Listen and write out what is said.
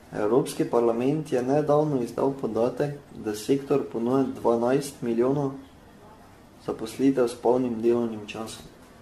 Evropski parlament je nedavno izdal podatek, da sektor ponuja dvanajst milijonov zaposlitev s polnim delovnim časom.